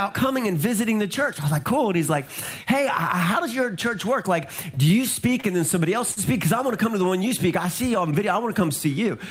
coming and visiting the church. I was like, cool. And he's like, hey, I, how does your church work? Like, do you speak and then somebody else speaks? Because I want to come to the one you speak. I see you on video. I want to come see you.